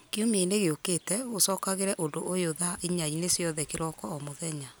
kiumia-inĩ gĩũkĩte ũcokagĩre ũndũ ũyũ thaa inya-inĩ ciothe kĩroko o mũthenya